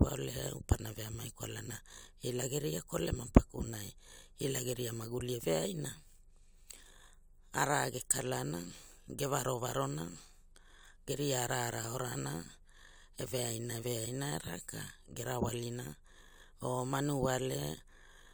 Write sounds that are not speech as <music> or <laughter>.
ole au pana veamai kwalana ila geria kolema <noise> pakunai ila geria maguli e veaina. Araa ge kalana ge varovarona geria arana aorana e veaine e raka ge rawalina or manuole